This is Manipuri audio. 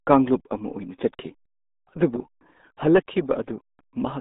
ꯀꯥꯡꯂꯨꯞ ꯑꯃ ꯑꯣꯏꯅ ꯆꯠꯈꯤ ꯑꯗꯨꯕꯨ ꯍꯜꯂꯛꯈꯤꯕ ꯑꯗꯨ ꯃꯍꯥꯛ